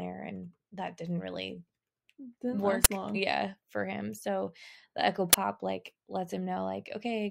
there, and that didn't really didn't work. Yeah, for him. So the Echo Pop like lets him know, like, okay,